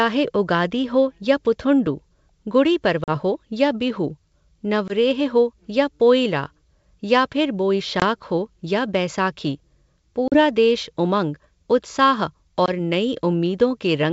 चाहे उगादी हो या पुथंडू, गुड़ी पड़वा हो या बिहू, नवरेह हो या पोइला, या फिर बोईशाख हो या बैसाखी, पूरा देश, उमंग, उत्साह और नई उम्मीदों के रंग